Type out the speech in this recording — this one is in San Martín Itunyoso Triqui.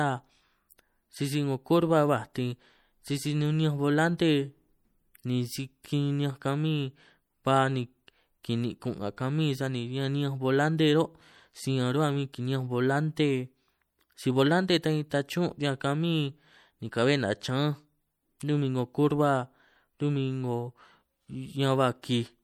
sisi 'ngo korba bajt ni sisi nun niñanj bolante ni si kiniñanj kamín ba ni kinin' kun' nga kamín sani ñan niñanj bolante ro' siñan ruhua huin kiniñanj bolante, si bolante ta huin tachún riñan kamín ni ka'hue nachanj run' min 'ngo kurba ru'min 'ngo ñan baj kij